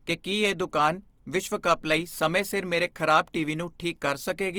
ਕਿ ਕੀ ਇਹ ਦੁਕਾਨ ਵਿਸ਼ਵ ਕੱਪ ਲਈ ਸਮੇਂ ਸਿਰ ਮੇਰੇ ਖਰਾਬ ਟੀਵੀ ਨੂੰ ਠੀਕ ਕਰ ਸਕੇਗੀ